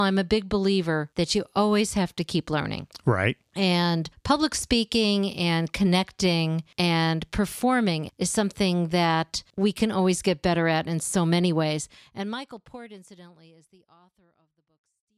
I'm a big believer that you always have to keep learning. Right. And public speaking and connecting and performing is something that we can always get better at in so many ways. And Michael Port, incidentally, is the author of the book Steal